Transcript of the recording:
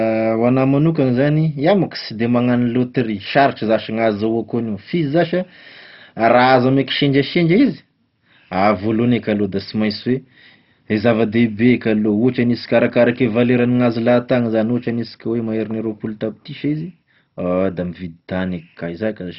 agn'ahy manokana zany, iaho manko sy de magnano loterie, sarotry zash gn'ahazahoako agn'io, f'izy zash raha azo ame kisendrasendra izy a voalohany eka aloha, de sy mainsy hoe e zava-dehibe eky aloha ohatra hoe hanisika arakaraky valeragnin'azy lahatany zany, ohatra hanisika hoe maherin'ny roapolo tapitrisa izy ah da mividy tany eky ka, izay ka